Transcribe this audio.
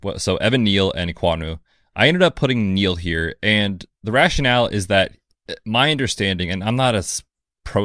So Evan Neal and Ekwonu. I ended up putting Neal here, and the rationale is that eh, my understanding, and I'm not a pro